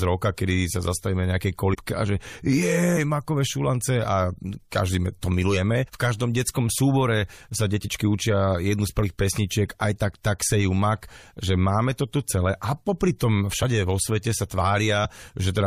roka, kedy sa zastavíme nejaké kolibke a že je makové šulance a každý to milujeme. V každom detskom súbore sa detičky učia jednu z prvých pesničiek, aj tak, tak se ju mak, že máme to tu celé a popri tom všade vo svete sa tvária, že teda